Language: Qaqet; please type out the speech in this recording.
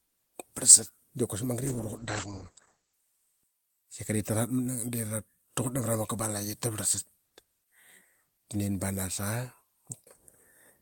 varlsat. Diip quasik magat ip ura qut daqnag, sika dipp ta ratmat na ngat da dip taquatmat na mra ma kabalaqi ip parlsat. Tanin banas aa,